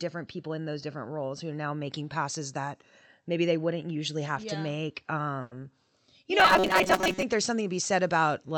different people in those different roles who are now making passes that maybe they wouldn't usually have yeah. to make. Um, you yeah, know, I mean, then- I definitely think there's something to be said about